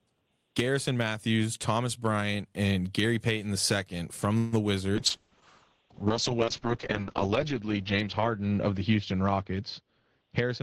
Garrison Matthews, Thomas Bryant, and Gary Payton II from the Wizards, Russell Westbrook, and allegedly James Harden of the Houston Rockets, Harrison